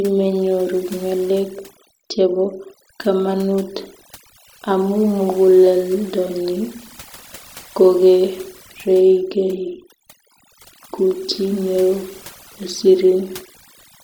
simenyoru ngalek chebo kamanut, amu muguleldonyi kogeregei ku chi neo kosirin